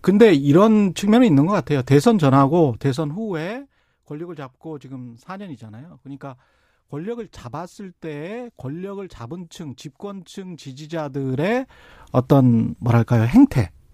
근데 이런 측면이 있는 것 같아요. 대선 전하고 대선 후에 권력을 잡고 지금 4년이잖아요. 그러니까 권력을 잡았을 때 권력을 잡은 층, 집권층 지지자들의 어떤 뭐랄까요 행태,